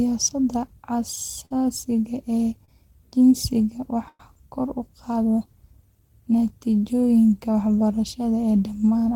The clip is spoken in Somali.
Siyaasadaha xasaasiga ah ee jinsiga waxay kor u qaadaan natiijooyinka waxbarasho ee dhammaan